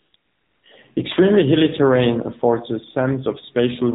Extremely hilly terrain affords a sense of spatial